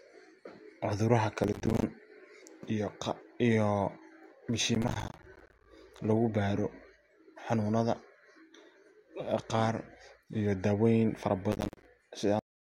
cuduraxa kaladuwan iyo mishimaha lagubaro hanunada qaar iyo dawoyin farabadn si